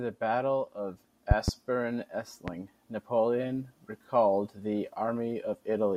the Battle of Aspern-Essling, Napoleon recalled the Army of Italy